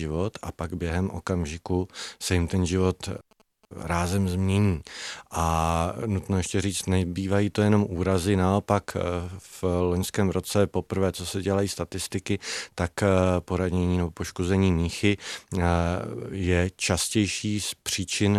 život a pak během okamžiku se jim ten život rázem změní. A nutno ještě říct, nebývají to jenom úrazy, naopak eh, v loňském roce poprvé, co se dělají statistiky, tak eh, poranění nebo poškození míchy eh, je častější z příčin